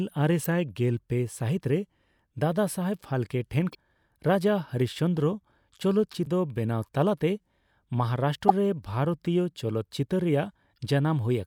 ᱜᱮᱞᱟᱨᱮᱥᱟᱭ ᱜᱮᱞ ᱯᱮ ᱥᱟᱹᱦᱤᱛ ᱨᱮ ᱫᱟᱫᱟᱥᱟᱦᱮᱵ ᱯᱷᱟᱞᱠᱮ ᱴᱷᱮᱱᱠᱷᱚᱱ 'ᱨᱟᱡᱟ ᱦᱚᱨᱤᱥᱪᱚᱱᱫᱨᱚ' ᱪᱚᱞᱚᱛ ᱪᱤᱛᱟᱹᱨ ᱫᱚ ᱵᱮᱱᱟᱣ ᱛᱟᱞᱟᱛᱮ ᱢᱚᱦᱟᱨᱟᱥᱴᱨᱚ ᱨᱮ ᱵᱷᱟᱨᱚᱛᱤᱭᱚ ᱪᱚᱞᱚᱛ ᱪᱤᱛᱟᱹᱨ ᱨᱮᱭᱟᱜ ᱡᱟᱱᱟᱢ ᱦᱩᱭ